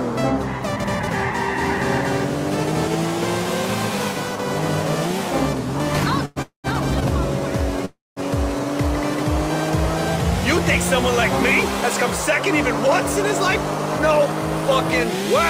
someone like me has come second even once in his life? No fucking